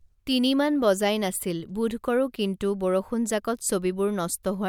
তিনিমান বজাই নাছিল বোধকৰো কিন্তু বৰষুণজাকত ছবিবোৰ নষ্ট